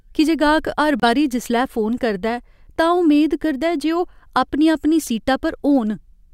की जे गाह्क हर बारी जिसलै फोन करदा ऐ तां ओह् मेद करदा ऐ जे ओह् अपनी अपनी सीटा पर होन।